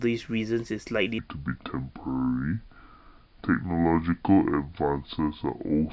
these reasons is likely to be temporary technological advances are also